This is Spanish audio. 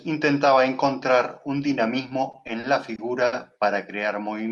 intentaba encontrar un dinamismo en la figura para crear